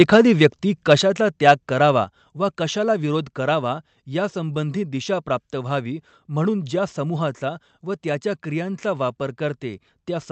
एखादी व्यक्ती कशाचा त्याग करावा वा कशाला विरोध करावा यासंबंधी दिशा प्राप्त व्हावी म्हणून ज्या समूहाचा व त्याच्या क्रियांचा वापर करते त्या